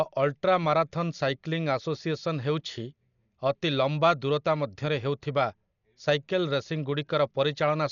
ultra marathon cycling association ହେଉଛି ଅତି ଲମ୍ବା ଦୂରତା ମଧ୍ୟରେ ହେଉଥିବା ସାଇକେଲ୍ ରେସିଂଗୁଡ଼ିକର ପରିଚାଳନା